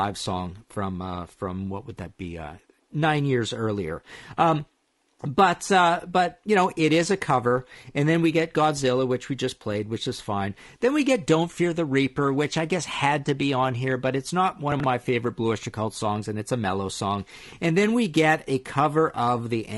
song from, uh, from what would that be, uh, nine years earlier. Um, but uh, but you know it is a cover, and then we get Godzilla, which we just played, which is fine. Then we get Don't Fear the Reaper, which I guess had to be on here, but it's not one of my favorite Blue Oyster Cult songs, and it's a mellow song. And then we get a cover of The